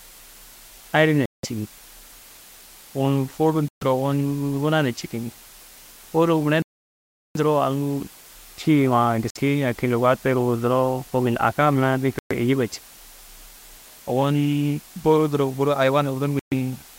ari na cii. Ogon fôruu duro gûlana cikii. Fôruu mire duro aŋ fî ma giski luga dîŋa teru duro aka mira nefera ajib cikii. Ogoni fôruu duro goru ni haywan ni guru ni